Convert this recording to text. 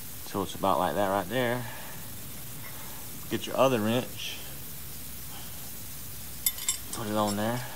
till it's about like that right there. Get your other wrench. Put it on there.